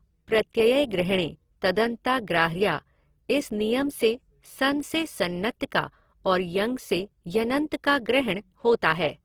प्रत्ययग्रहणे तदन्ता ग्राह्याः इस नियम से सन् से सन्नन्त का और यङ् से यङन्त का ग्रहण होता है।